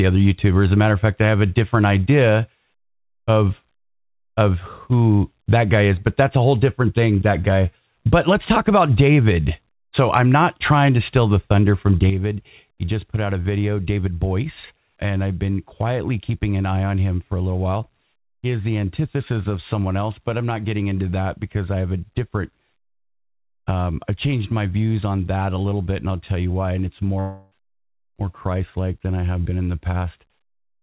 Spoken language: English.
the other YouTubers. As a matter of fact, I have a different idea of of who that guy is, but that's a whole different thing, that guy. But let's talk about David. So I'm not trying to steal the thunder from David. He just put out a video, David Boice, and I've been quietly keeping an eye on him for a little while. He is the antithesis of someone else, but I'm not getting into that because I have a different. Um, I've changed my views on that a little bit, and I'll tell you why. And it's more, more Christ-like than I have been in the past. So, hi